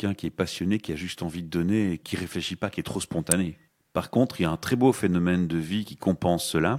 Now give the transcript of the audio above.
qui est passionné, qui a juste envie de donner, et qui réfléchit pas, qui est trop spontané. Par contre, il y a un très beau phénomène de vie qui compense cela,